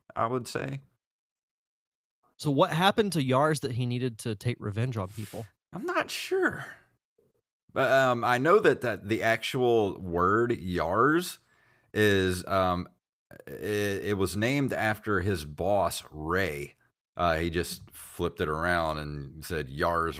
I would say. So, what happened to Yars that he needed to take revenge on people? I'm not sure. But um, I know that, that the actual word Yars is um, it, it was named after his boss Ray. Uh, he just flipped it around and said Yars'